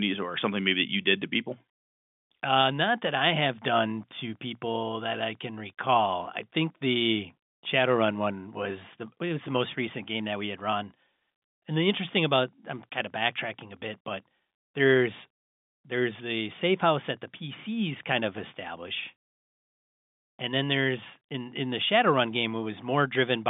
or something maybe that you did to people? Uh, not that I have done to people that I can recall. I think the Shadowrun one was the it was the most recent game that we had run. And the interesting about I'm kind of backtracking a bit, but there's there's the safe house that the PCs kind of establish and then there's in in the Shadowrun game, it was more driven